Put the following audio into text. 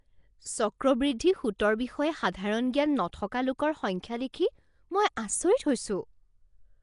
চক্ৰবৃদ্ধি সুতৰ বিষয়ে সাধাৰণ জ্ঞান নথকা লোকৰ সংখ্যা দেখি মই আচৰিত হৈছো।